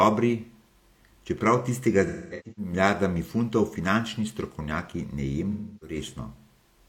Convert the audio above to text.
dobri, čeprav tistega z desetimi milijardami funtov finančni strokovnjaki ne resno.